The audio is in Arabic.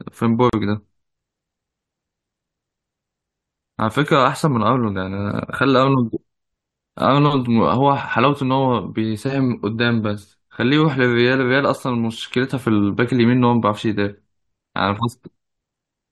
فين بورج ده على فكرة أحسن من أرنولد يعني أنا- خلي أرنولد أرنولد م- هو حلاوته إن هو بيساهم قدام بس خليه يروح للريال الريال أصلا مشكلتها في الباك اليمين إن هو ما بيعرفش يدافع يعني فاس-